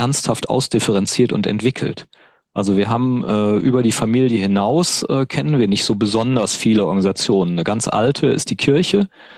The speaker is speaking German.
ernsthaft ausdifferenziert und entwickelt. Also wir haben äh, über die Familie hinaus äh, kennen wir nicht so besonders viele Organisationen. Eine ganz alte ist die Kirche